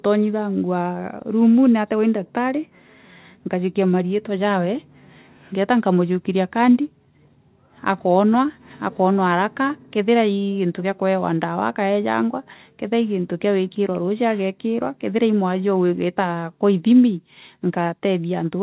ikotonyethangua roomune ategwa ii daktari, nkajukia marietwa jawe, nkeeta nkamujukiria kadi akaonwa haraka kethirwa Ii gintu kia kuewa dawa akaewa kethirwa i gintu gia gwikirwa ruji agekirwa kethirwa i mwajie o gwita kwa ithimi nkatethia antu